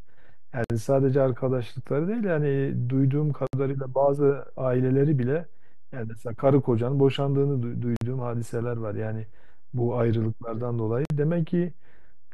yani sadece arkadaşlıkları değil yani duyduğum kadarıyla bazı aileleri bile yani mesela karı kocanın boşandığını du- duyduğum hadiseler var. Yani bu ayrılıklardan dolayı. Demek ki